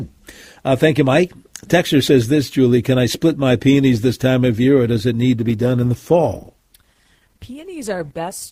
Uh, thank you, Mike. Texter says this, Julie. Can I split my peonies this time of year, or does it need to be done in the fall? Peonies are best